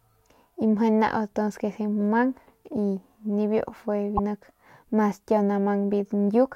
y meje nau ntuns kese mang y nibiu fue biu nik kiau mas namang biu ñyuk